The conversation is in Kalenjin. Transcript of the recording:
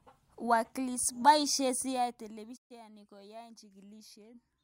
Wikileaks: boishe CIA telebisyenit koyai chikilisyet